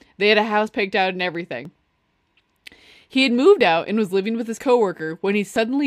They had a house picked out and everything. He had moved out and was living with his coworker when he suddenly